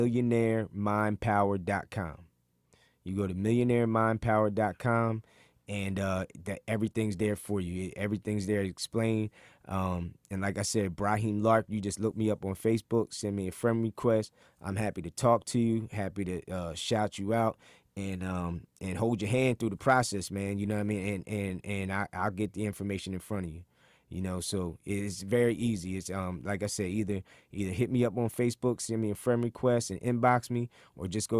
millionairemindpower.com. You go to millionairemindpower.com and uh, that everything's there for you. Everything's there explained. Um, and like I said, Brahim Lark, you just look me up on Facebook, send me a friend request. I'm happy to talk to you, happy to uh, shout you out, and um, and hold your hand through the process, man. You know what I mean? And and and I, I'll get the information in front of you. You know, so it's very easy. It's um like I said, either either hit me up on Facebook, send me a friend request, and inbox me, or just go